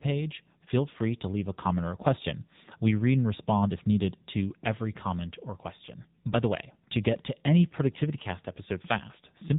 page, feel free to leave a comment or a question. We read and respond if needed to every comment or question. By the way, to get to any Productivity Cast episode fast, simply